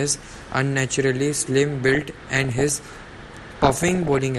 his unnaturally slim build and his "puffing" bowling